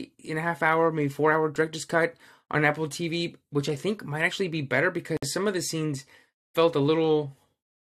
and a half hour, maybe four hour director's cut on Apple TV, which I think might actually be better because some of the scenes felt a little,